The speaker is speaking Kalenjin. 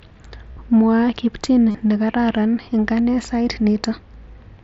Mwa kiptin nekararan eng ane sait nito.